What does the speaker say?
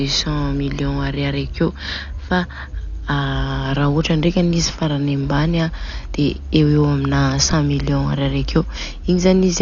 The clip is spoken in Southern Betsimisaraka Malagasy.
deux cent millions ariary akeo. Fa aaa ra ohatra ndreka izy farany ambany an de eo ho eo amina cent millions ariary akeo. Igny zany izy